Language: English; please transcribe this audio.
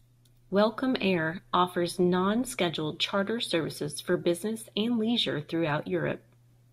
Welcome Air offers non-scheduled charter services for business and leisure throughout Europe.